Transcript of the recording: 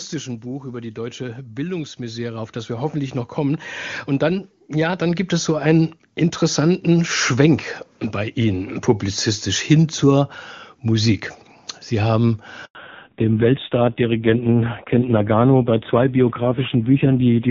prognostischen Buch über die deutsche Bildungsmisere, auf das wir hoffentlich noch kommen. Und dann ja, dann gibt es so einen interessanten Schwenk bei Ihnen publizistisch hin zur Musik. Sie haben dem Weltstar-Dirigenten Kent Nagano bei zwei biografischen Büchern die, die